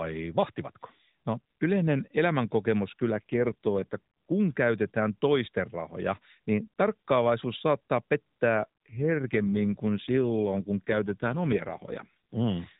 vai vahtivatko? No, yleinen elämänkokemus kyllä kertoo, että kun käytetään toisten rahoja, niin tarkkaavaisuus saattaa pettää herkemmin kuin silloin, kun käytetään omia rahoja. Mm.